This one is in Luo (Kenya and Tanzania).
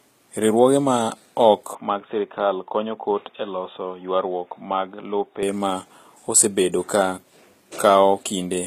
Riwruoge ma ok mag sirkal konyo kot e loso ywarruok mag lope ma osebedo ka kawo kinde